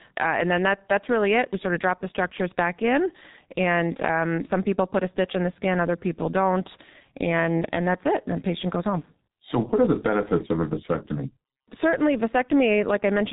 Uh, and then that that's really it. We sort of drop the structures back in, and um, some people put a stitch in the skin, other people don't, and and that's it. And the patient goes home. So, what are the benefits of a vasectomy? certainly vasectomy like i mentioned